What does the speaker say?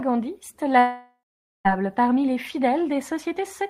propagandiste l'avait notable parmi les fidèles des sociétés